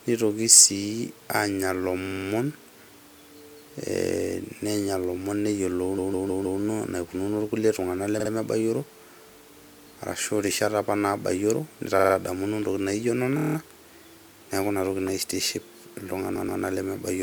nitoki sii anya ilomon , ee nenya ilomon nieyiolokino enikununo irkulie tunganak lemebayioro arashu irishat apa nabayioro nitadamuno ntokitin naijo nena , niaku ina toki naitiship iltunganak lemebayioro.